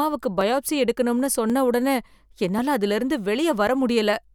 அம்மாவுக்கு பயாப்சி எடுக்கணும்னு சொன்ன உடனே என்னால் அதிலிருந்து வெளியே வர முடியல.